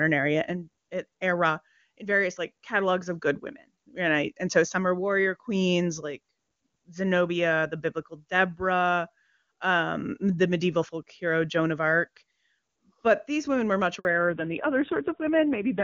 area and era in various like catalogs of good women. And I and so some are warrior queens like Zenobia, the biblical Deborah, um, the medieval folk hero Joan of Arc. But these women were much rarer than the other sorts of women, maybe